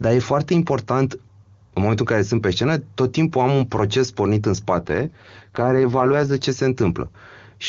Dar e foarte important în momentul în care sunt pe scenă, tot timpul am un proces pornit în spate care evaluează ce se întâmplă.